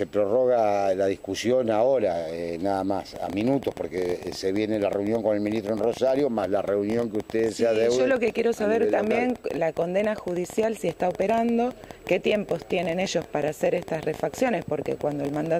prorroga la discusión ahora, eh, nada más, a minutos, porque eh, se viene la reunión con el ministro en Rosario, más la reunión que usted sea de Yo lo que quiero saber también, la condena judicial, si está operando, qué tiempos tienen ellos para hacer estas refacciones, porque cuando el mandato